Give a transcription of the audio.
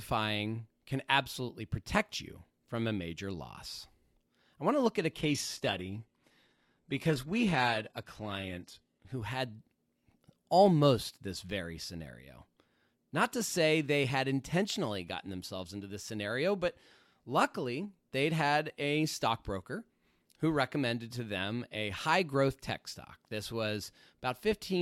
diversifying can absolutely protect you from a major loss. I want to look at a case study because we had a client who had almost this very scenario. Not to say they had intentionally gotten themselves into this scenario, but luckily they'd had a stockbroker who recommended to them a high growth tech stock. This was about 15,